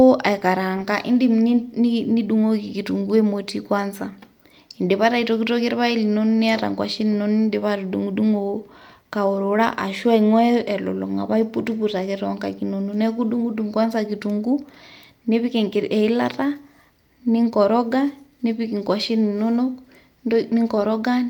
aikarangan, iindim nidung'oki enkitunguu emoti kwansa indipa taa aitikitikie ilpaek ninono nieta ngoshen inono nindipa atudung'dung'o kahurura ashu aung'uaa elulung'a paa iputuput ake tee nkaik inono ,naaku idung'dung' kwansa nkitunguu nipik ilaata ninkoroga, nipik ngoshen inono, ninkoroga